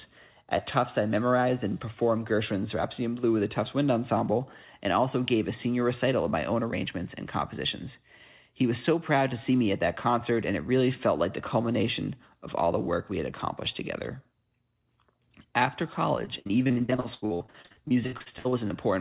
at Tufts, I memorized and performed Gershwin's Rhapsody in Blue with the Tufts Wind Ensemble, and also gave a senior recital of my own arrangements and compositions. He was so proud to see me at that concert, and it really felt like the culmination of all the work we had accomplished together. After college, and even in dental school, music still was an important